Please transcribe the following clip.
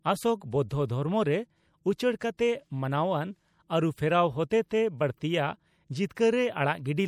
ᱚᱥᱳᱠ ᱵᱳᱣᱫᱽᱫᱷᱚ ᱫᱷᱚᱨᱚᱢ ᱨᱮ ᱩᱪᱟᱹᱲ ᱠᱟᱛᱮ ᱢᱟᱱᱣᱟᱱ ᱟᱹᱨᱩᱯᱷᱮᱨᱟᱣ ᱦᱚᱛᱮᱛᱮ ᱵᱟᱹᱲᱛᱤᱭᱟᱜ ᱡᱤᱛᱠᱟᱹᱨᱮ ᱟᱲᱟᱜ ᱜᱤᱰᱤ